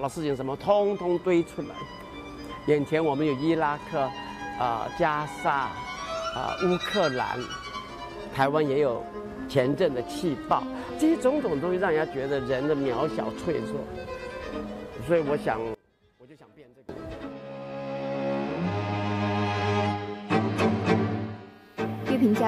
的事情，什么通通堆出来。眼前我们有伊拉克，啊，加沙，啊，乌克兰，台湾也有前阵的气爆，这些种种东西让人家觉得人的渺小脆弱。所以我想，我就想变这个。评家